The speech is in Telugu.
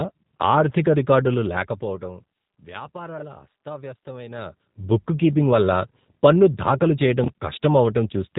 ఆర్థిక రికార్డులు లేకపోవడం, వ్యాపారాల అస్తావ్యస్తమైన బుక్ కీపింగ్ వల్ల పన్ను దాఖలు చేయటం కష్టం అవటం చూస్తే